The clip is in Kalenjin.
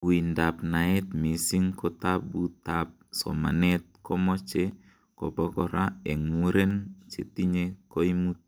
Uindab naet, missing kotabutab somanet, komoche kobo kora en muren chetinye